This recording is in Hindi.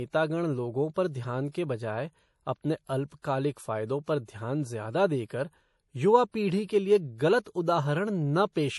नेतागण लोगों पर ध्यान के बजाय अपने अल्पकालिक फायदों पर ध्यान ज्यादा देकर युवा पीढ़ी के लिए गलत उदाहरण न पेश